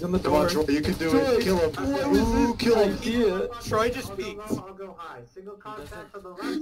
the door. Come on, Troy, you can do Troy. it. Kill him. What Ooh, kill him. Troy just peeked. I'll go high. Single contact the left.